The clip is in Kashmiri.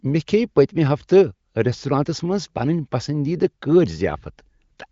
مےٚ کھیٚیہ پٔتۍمہِ ہفتہٕ ریستورانس منٛز پنٕنۍ پسندیدٕ کٲج ضیافت، تہٕ